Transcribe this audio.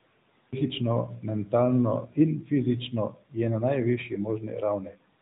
Psihično, mentalno in fizično je na najvišji možni ravni.